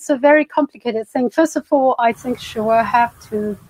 a very complicated thing. First of all, I think she will have to